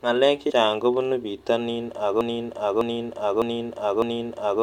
Ng'alek chechang' kopunu pitonin ako